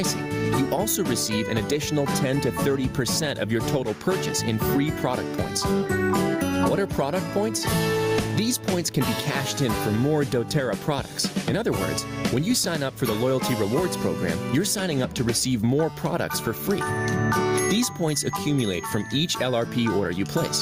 pricing, you also receive an additional 10 to 30% of your total purchase in free product points. What are product points? These points can be cashed in for more doTERRA products. In other words, when you sign up for the Loyalty Rewards program, you're signing up to receive more products for free. These points accumulate from each LRP order you place.